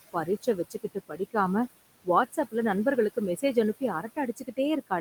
பரிட்ச வெச்சுக்கிட்டு படிக்காம, வாட்ஸ் அப்புல நண்பர்களுக்கு மெசேஜ் அனுப்பி, அரட்ட அடிச்சுகிட்டே இருக்காளே..